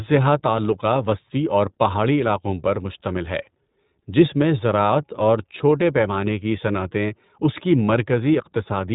تعلقہ وسطی اور پہاڑی علاقوں پر مشتمل ہے جس میں زراعت اور چھوٹے پیمانے کی صنعتیں اس کی مرکزی اقتصادی